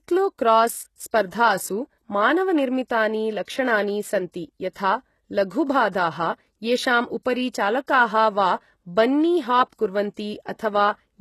cyclocross स्पर्धासु मानवनिर्मितानि लक्षणानि सन्ति यथा लघुबाधाः येषां उपरि चालकाः वा बन्नी हाप् कुर्वन्ति अथ वा